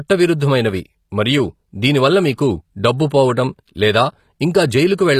చట్టవిరుద్ధమైనవి మరియు దీని వల్ల మీకు డబ్బు పోవడం లేదా ఇంకా జైలుకు